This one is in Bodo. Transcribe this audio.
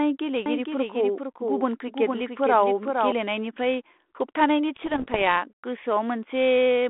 गेलेगिरिफोरखौ गुबुन क्रिकेट लीगफोराव गेलेनायनिफ्राय होबथानायनि थिरांथाया गोसोआव मोनसे